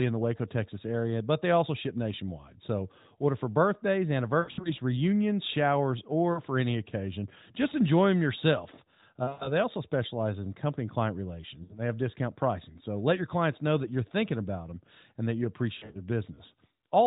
in the Waco, Texas area, but they also ship nationwide. So, order for birthdays, anniversaries, reunions, showers, or for any occasion. Just enjoy them yourself. Uh, they also specialize in company client relations they have discount pricing. So, let your clients know that you're thinking about them and that you appreciate their business.